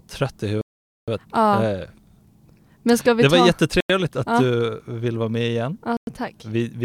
trött i huvudet. Ja. Eh. Men ska vi det ta... var jättetrevligt att ja. du vill vara med igen. Ja, tack. Vi,